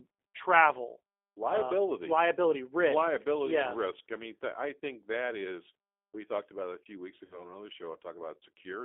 travel, uh, liability, uh, liability risk, liability yeah. risk. I mean, th- I think that is we talked about a few weeks another show. I talk about security.